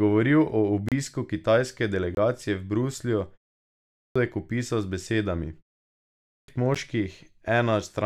govoril o obisku kitajske delegacije v Bruslju, dogodek opisal z besedami: moških, ena